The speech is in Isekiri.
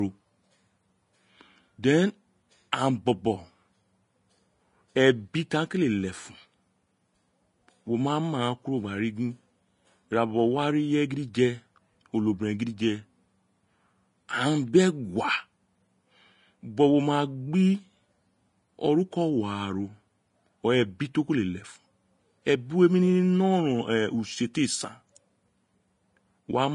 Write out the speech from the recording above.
aghaan bobo ebi ti aghan kele lefun wo ma maa aghaan kuro gba ri gin ireye gidije wo wa ri gin ireye gidije ono bi ren gidije aghaan bi egua wo ma gbi oruke owaro were ebi ti o kele lefun ebi ro ne mi ne oronron utse ti a san wo wa